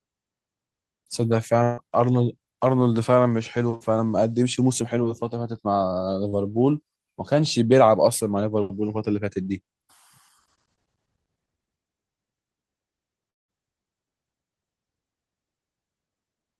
تصدق فعلا ارنولد ارنولد فعلا مش حلو فعلا ما قدمش موسم حلو الفتره اللي فاتت مع ليفربول ما كانش بيلعب اصلا مع ليفربول الفتره اللي فاتت دي